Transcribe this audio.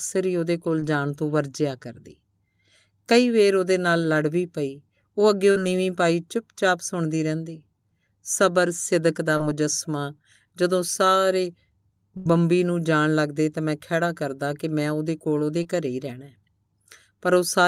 ਅਕਸਰ ਹੀ ਉਹਦੇ ਕੋਲ ਜਾਣ ਤੋਂ ਵਰਜਿਆ ਕਰਦੀ ਕਈ ਵੇਰ ਉਹਦੇ ਨਾਲ ਲੜ ਵੀ ਪਈ ਉਹ ਅੱਗੇ ਉਹ ਨੀਵੀਂ ਪਾਈ ਚੁੱਪਚਾਪ ਸੁਣਦੀ ਰਹਿੰਦੀ ਸਬਰ ਸਿਦਕ ਦਾ ਮੁਜਸਮਾ ਜਦੋਂ ਸਾਰੇ ਬੰਬੀ ਨੂੰ ਜਾਣ ਲੱਗਦੇ ਤਾਂ ਮੈਂ ਖੜਾ ਕਰਦਾ ਕਿ ਮੈਂ ਉਹਦੇ ਕੋਲ ਉਹਦੇ ਘਰੇ ਹੀ ਰਹਿਣਾ ਪਰ ਉਹ ਸਾਰੇ